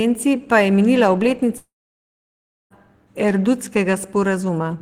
senci pa je minila obletnica erdutskega sporazuma.